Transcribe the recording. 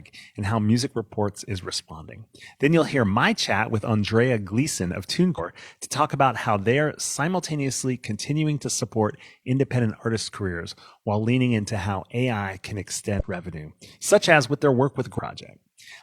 and how Music Reports is responding. Then you'll hear my chat with Andreea Gleeson of TuneCore to talk about how they're simultaneously continuing to support independent artists' careers while leaning into how AI can extend revenue, such as with their work with project.